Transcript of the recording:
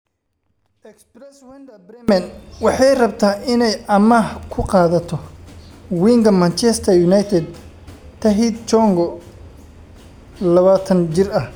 Bremen waxay rabtaa inay amaah ku qaadato winga Manchester United, Tahith Chong oo lawatan jir ah.